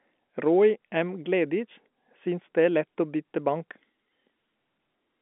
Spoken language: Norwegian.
Roy M. Gleditsch synes det er lett å bytte bank.